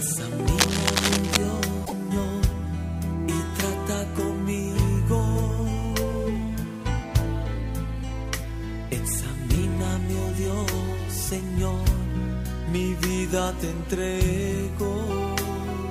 Señor, mi vida te entrego.